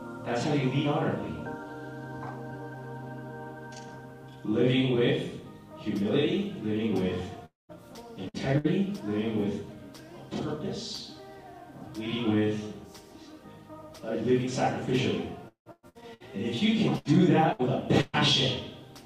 That's how you lead honorably. Living with humility, living with integrity, living with purpose, leading with uh, living sacrificially. And if you can do that with a passion,